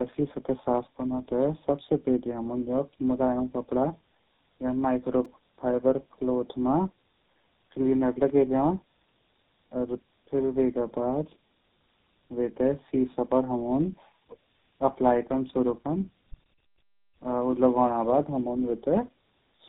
सीसा से सबसे पहले मुलायम कपडा माइक्रोफैबर कपडा से क्लीनर लगो दीण फिर वेकू बाद सीसा पर हमन एप्लाई कन। लगाणू बाद हमन